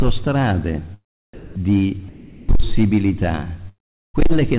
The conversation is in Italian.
autostrade di possibilità, quelle che